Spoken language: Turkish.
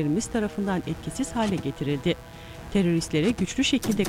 tarafından etkisiz hale getirildi. Teröristlere güçlü şekilde